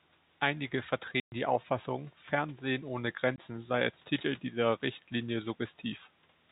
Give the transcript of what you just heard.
Einige vertreten die Auffassung, "Fernsehen ohne Grenzen" sei als Titel dieser Richtlinie suggestiv.